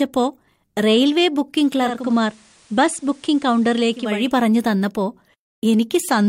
railway booking ക്ലർക്കുമാർ bus booking കൗണ്ടറിലേക്ക് വഴി പറഞ്ഞു തന്നപ്പോ എനിക്ക്